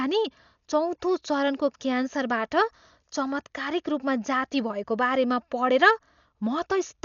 चौँथो चरणको क्यान्सरबाट चमत्कारिक रूपमा जाती भएको बारेमा पढेर म त